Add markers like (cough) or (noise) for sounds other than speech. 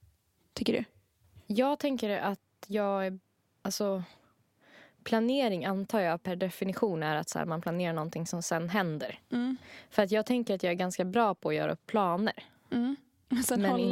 tycker du? Jag tänker att jag är... Alltså, planering antar jag per definition är att så här, man planerar någonting som sen händer. Mm. För att jag tänker att jag är ganska bra på att göra upp planer. Mm. (laughs) men,